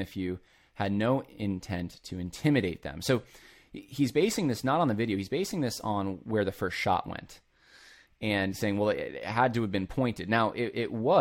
if you had no intent to intimidate them. So he's basing this not on the video, he's basing this on where the first shot went and saying, well, it had to have been pointed. Now, it, it was,